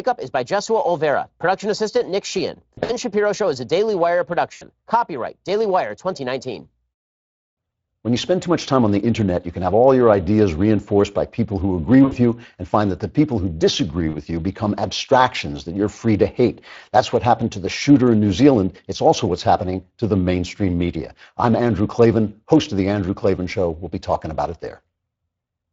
makeup is by Jesua Olvera. Production assistant Nick Sheehan. The Ben Shapiro Show is a Daily Wire production. Copyright Daily Wire 2019. When you spend too much time on the internet, you can have all your ideas reinforced by people who agree with you and find that the people who disagree with you become abstractions that you're free to hate. That's what happened to the shooter in New Zealand. It's also what's happening to the mainstream media. I'm Andrew Klavan, host of The Andrew Klavan Show. We'll be talking about it there.